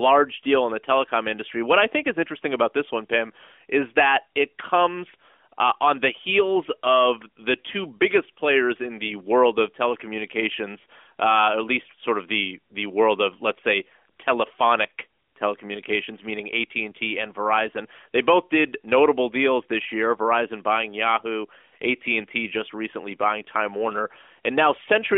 large deal in the telecom industry. What I think is interesting about this one, Pimm, is that it comes uh, on the heels of the two biggest players in the world of telecommunications, uh, at least sort of the the world of let's say telephonic telecommunications meaning AT&T and Verizon. They both did notable deals this year, Verizon buying Yahoo, AT&T just recently buying Time Warner, and now CenturyLink